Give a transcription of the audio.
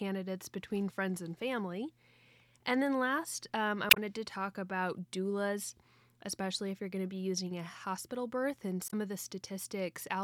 candidates between friends and family. And then last, um, I wanted to talk about doulas, especially if you're going to be using a hospital birth and some of the statistics out